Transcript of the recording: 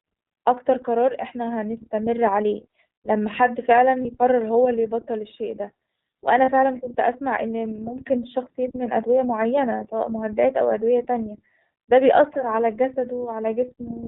اكتر قرار احنا هنستمر عليه لما حد فعلا يقرر هو اللي يبطل الشيء ده وانا فعلا كنت اسمع ان ممكن الشخص يدمن ادوية معينة سواء مهدئات او ادوية تانية ده بيأثر على جسده وعلى جسمه